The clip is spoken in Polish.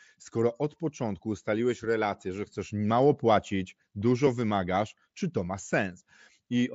Skoro od początku ustaliłeś relację, że chcesz mało płacić, dużo wymagasz, czy to ma sens? I